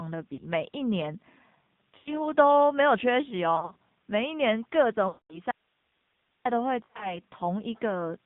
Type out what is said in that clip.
的比，每一年几都没有缺席哦。每一年各种赛，都会在同一个